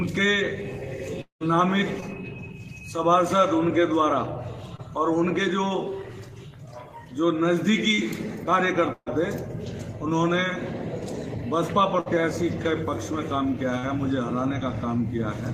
उनके जो नामित सभासद उनके द्वारा और उनके जो जो नज़दीकी कार्यकर्ता थे उन्होंने बसपा प्रत्याशी के पक्ष में काम किया है मुझे हराने का काम किया है